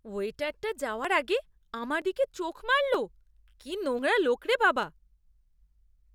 ওয়েটারটা যাওয়ার আগে আমার দিকে চোখ মারল। কি নোংরা লোক রে বাবা!